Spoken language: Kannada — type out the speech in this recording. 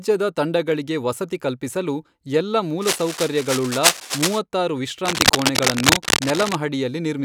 ರಾಜ್ಯದ ತಂಡಗಳಿಗೆ ವಸತಿ ಕಲ್ಪಿಸಲು ಎಲ್ಲ ಮೂಲ ಸೌಕರ್ಯಗಳುಳ್ಳ ಮೂವತ್ತಾರು ವಿಶ್ರಾಂತಿ ಕೋಣೆಗಳನ್ನು ನೆಲ ಮಹಡಿಯಲ್ಲಿ